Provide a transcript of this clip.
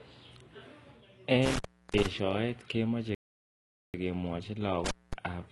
Eng eshoet komeche kemwochi lakok ab